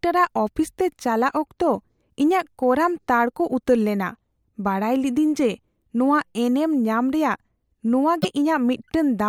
ᱟᱜ ᱚᱯᱷᱤᱥ ᱛᱮ ᱪᱟᱞᱟᱜ ᱚᱠᱛᱚ ᱤᱧᱟᱜ ᱠᱚᱲᱟᱢ ᱛᱟᱨᱠᱚ ᱩᱛᱟᱹᱨ ᱞᱮᱱᱟ, ᱵᱟᱰᱟᱭ ᱞᱤᱫᱟᱹᱧ ᱡᱮ ᱱᱚᱶᱟ ᱮᱱᱮᱢ ᱧᱟᱢ ᱨᱮᱭᱟᱜ ᱱᱚᱶᱟ ᱤᱧᱟᱜ ᱢᱤᱫᱴᱟᱝ ᱫᱟᱣ